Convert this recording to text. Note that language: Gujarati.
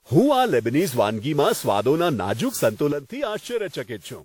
હું આ લેબનીઝ વાનગીમાં સ્વાદોના નાજુક સંતુલનથી આશ્ચર્યચકિત છું.